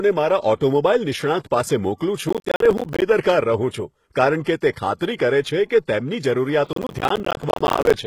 મારા ઓટોમોબાઈલ નિષ્ણાંત પાસે મોકલું છું ત્યારે હું બેદરકાર રહું છું, કારણ કે તે ખાતરી કરે છે કે તેમની જરૂરિયાતોનું ધ્યાન રાખવામાં આવે